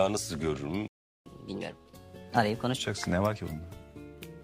daha nasıl görürüm bilmiyorum. Arayıp konuşacaksın. Ne var ki bunda?